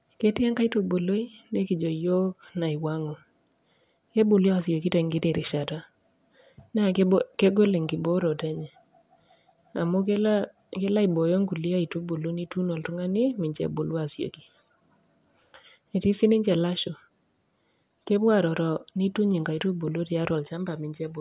ketii enkaitubului nikijo iyiok naing;u kebulu asioki tekiti rishata , naa kegol ekibooroto enye amu kelo aiboyo kulie aitubulu tolchamba meisho ebulu oleng', netii siiniche ilasho nituny ingai tubulu misho ebulu